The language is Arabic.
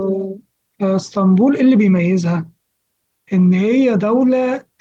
في اسطنبول إيه اللي بيميزها؟ إن هي دولة